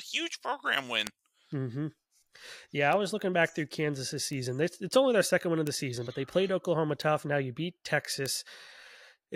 huge program win. Mm-hmm. Yeah, I was looking back through Kansas this season. It's, it's only their second win of the season, but they played Oklahoma tough. Now you beat Texas.